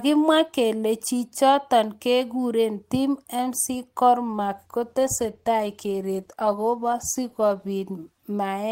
Kakimwa kele chichotok kekure Tim McCormack kotesetai keret akobo sikobit